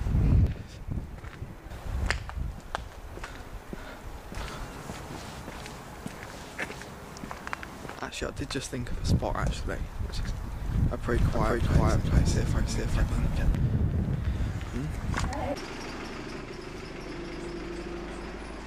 Actually, I did just think of a spot actually, which is a pretty quiet place. Let me go see if I can get that. Hmm?